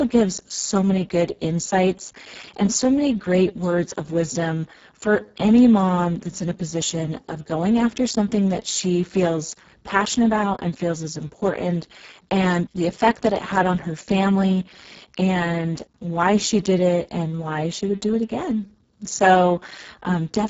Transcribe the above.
gives so many good insights and so many great words of wisdom for any mom that's in a position of going after something that she feels passionate about and feels is important and the effect that it had on her family and why she did it and why she would do it again. So um,